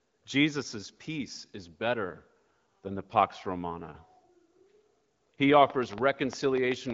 Jesus' peace is better than the Pax Romana. He offers reconciliation